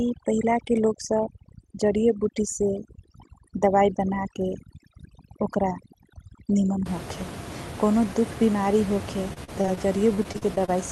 क पहिला के लोग सब जाड़ूबुटी से दबाई बनायल । ओकर निमन होके कॉनो दुख बेमारी होके त जड़ीबूटी के दबाई